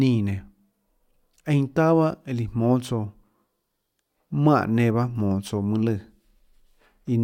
nínã nenã einã taâ bahâ líã jmónâ tsouã manè nenã bahâ jmonâ jmonå tsouã mønâ lùã iã